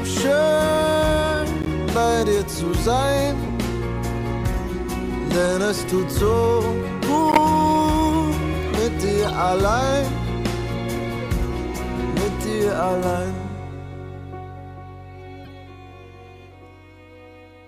schön bei dir zu sein denn es tut so gut mit dir allein, mit dir allein.